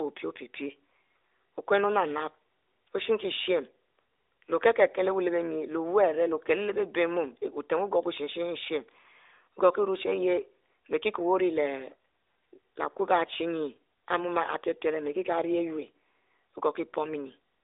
opie-pie okum nap-nap oshinlei shin leh okiele awa leh bemi leh okill leh bie mua ok-kur shine-shine oghokie rue chie kur ori leh akubo ari chie innu ari mua ari pie-piele igokiepom inne